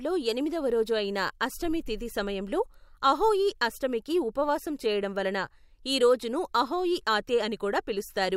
ఎనిమిదవ రోజు అయిన అష్టమి తిథి సమయంలో అహోయి అష్టమికి ఉపవాసం చేయడం వలన ఈ రోజును అహోయ్ ఆతే అని కూడా పిలుస్తారు.